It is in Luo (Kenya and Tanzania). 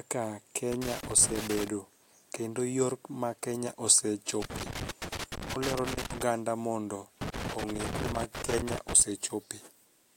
kaka kenya osebedo kendo yor mar kenya osechope. Olero ne oganda mondo ong'e kuma kenya osechope.